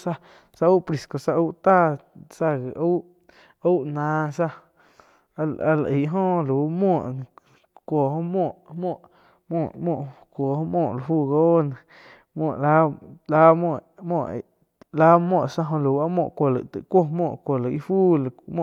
záh, záh au prisco záh au táh, záh gi auh náh záh áh la aih. Joh lau úh muo cuoh oh muoh, muoh cuo oh muho fu góh muoh la muoh-la muoh-la muoh záh, muoh cuoh laih taig cuoh muoh cuoh laig ih fu loh.